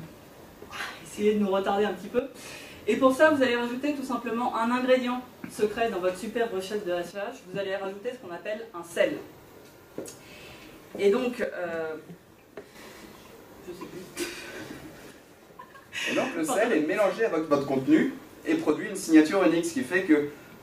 essayer de nous retarder un petit peu. Et pour ça, vous allez rajouter tout simplement un ingrédient secret dans votre superbe recette de recherche. Vous allez rajouter ce qu'on appelle un sel. Et donc, euh, sais plus. le sel est mélangé avec votre contenu et produit une signature unique, ce qui fait que